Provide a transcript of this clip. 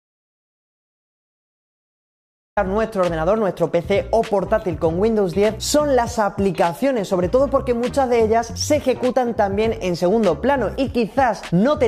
nuestro ordenador, nuestro PC o portátil con Windows 10 son las aplicaciones, sobre todo porque muchas de ellas se ejecutan también en segundo plano y quizás no